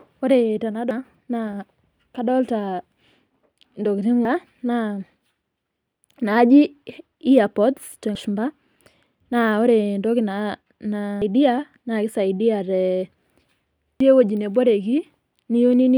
Ore tenadol naa kadolita intokitin onkiyaaa naa naaji earpods tonkutuk oolashumba naa ore entoki naisaidia naa keisaidia tee pitii ewueji neboreki niyeu